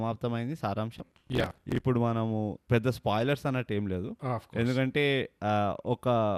సమాప్తమైంది సారాంశం యా ఇప్పుడు మనము పెద్ద స్పాయిలర్స్ అన్నట్టు ఏం లేదు ఎందుకంటే ఒక